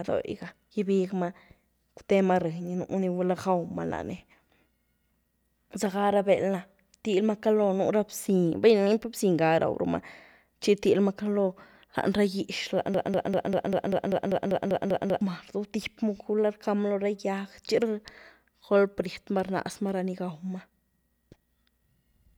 dogígá-dogígá gíbigmaa cutemaa ríény nuni gula gaumaa laní. Zaga ra beld ná, rityielmaa caló nura bziny, baini pad bziny ga ni raumaa, chitilymaa caló, lanyí ra ghiézh caló rdubymaa, rdubytíépmaa gula rcamaa lora gyiag chi golp' riet'maa rnazmaa rani gaumaa.